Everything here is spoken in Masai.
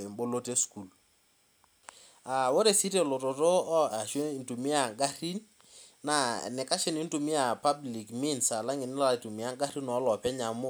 emboloto esukul ore si intumia ngarin amu